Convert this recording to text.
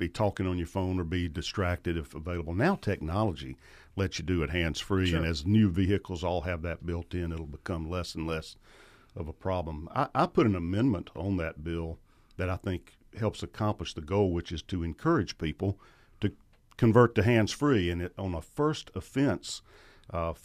be talking on your phone or be distracted if available. Now technology lets you do it hands free, sure. and as new vehicles all have that built in, it'll become less and less of a problem. I, I put an amendment on that bill that I think helps accomplish the goal, which is to encourage people to convert to hands free, and it, on a first offense uh,